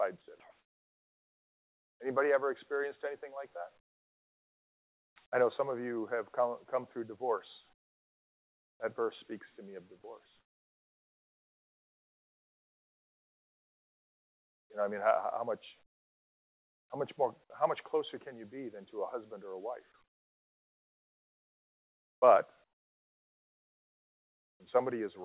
city. Anybody ever experienced anything like that? I know some of you have come, come through divorce. That verse speaks to me of divorce. You know, I mean, how, how much how much more how much closer can you be than to a husband or a wife? But when somebody is